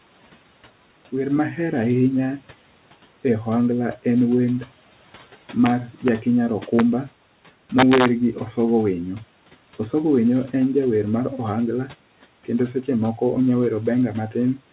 Wer mahero ahinya e ohangla en wend mar Jaki Nyar Okumba mower gi Osogo Winyo. Osogo Winyo en jawer mar ohangla kendo seche moko onyalo wero benga matin.